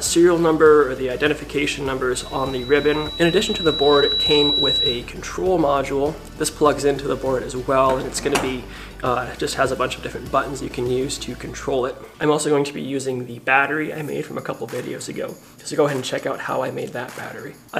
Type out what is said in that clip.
serial number or the identification numbers on the ribbon. In addition to the board, it came with a control module. This plugs into the board as well, and it's going to be uh, just has a bunch of different buttons you can use to control it. I'm also going to be using the battery I made from a couple videos ago. So go ahead and check out how I made that battery. I